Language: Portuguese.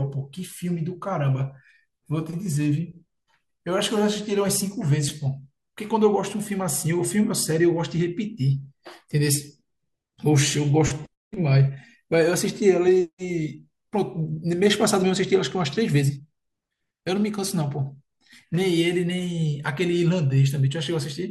pô. Que filme do caramba. Vou te dizer, viu? Eu acho que eu já assisti ele umas cinco vezes, pô. Porque quando eu gosto de um filme assim, ou filme ou série, eu gosto de repetir. Entendeu? Oxe, eu gosto demais. Vai, Eu assisti ela e. Pronto, no mês passado mesmo eu assisti ela acho que umas três vezes. Eu não me canso, não, pô. Nem ele, nem aquele irlandês também. Tu já chegou a assistir?